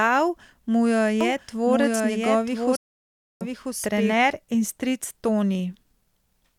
mu jo je tvorec njegovih trener in stric Toni.